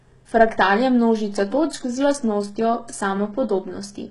Fraktal je množica točk z lastnostjo samopodobnosti.